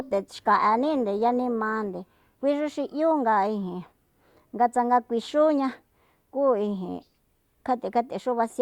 nde xka'ení nde ya nimande kuixu xi 'yú nga tsanga kuixúña ku ijin kjatekjatexu basi'a